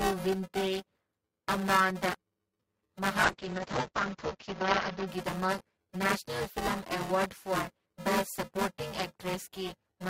ꯑꯆꯨꯚꯤꯟꯇꯦ ꯑꯝꯃꯥꯗ ꯃꯍꯥꯛꯀꯤ ꯃꯊꯧ ꯄꯥꯡꯊꯣꯛꯈꯤꯕ ꯑꯗꯨꯒꯤꯗꯃꯛ national film award for best supporting ꯑꯦꯛꯇ꯭ꯔꯦꯁꯀꯤ